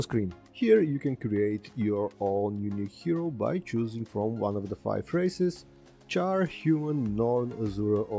screen. Here you can create your own unique hero by choosing from one of the 5 races Charr, human Norn Asura